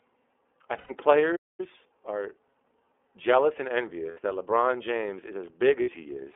I think players are jealous and envious that LeBron James is as big as he is